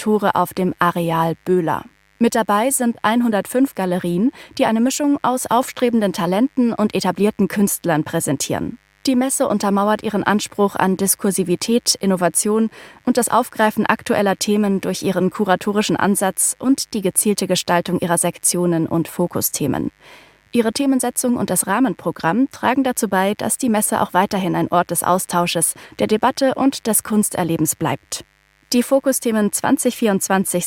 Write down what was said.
Tore auf dem Areal Böhler. Mit dabei sind 105 Galerien, die eine Mischung aus aufstrebenden Talenten und etablierten Künstlern präsentieren. Die Messe untermauert ihren Anspruch an Diskursivität, Innovation und das Aufgreifen aktueller Themen durch ihren kuratorischen Ansatz und die gezielte Gestaltung ihrer Sektionen und Fokusthemen. Ihre Themensetzung und das Rahmenprogramm tragen dazu bei, dass die Messe auch weiterhin ein Ort des Austausches, der Debatte und des Kunsterlebens bleibt. Die Fokusthemen 2024